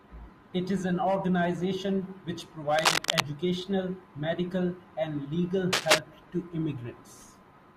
It is an organization which provided educational, medical and legal help to immigrants.